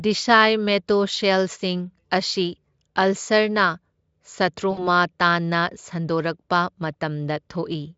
ꯗꯤꯁꯥꯢꯃꯦꯇꯣꯁꯦꯜꯁꯤꯡ ꯑꯁꯤ ꯑꯜꯁꯔꯅ ꯁꯇ꯭ꯔꯣꯃꯥ ꯇꯥꯟꯅ ꯁꯟꯗꯣꯛꯔꯛꯄ ꯃꯇꯝꯗ ꯊꯣꯛꯢ꯫